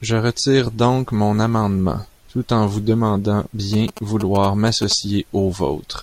Je retire donc mon amendement, tout en vous demandant bien vouloir m’associer au vôtre.